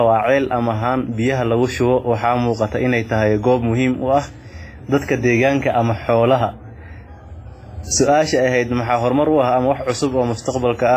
yaaba in lagu shubo